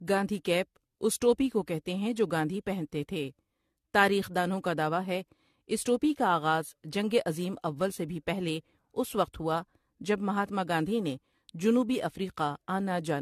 Gandhi cap اس ٹوپی کو کہتے ہیں جو گاندھی پہنتے تھے تاریخ دانوں کا دعویٰ ہے اس ٹوپی کا آغاز جنگ عظیم اوًل سے بھی پہلے اس وقت ہوا جب مہاتما گاندھی نے جنوبی افریقہ آنا جانا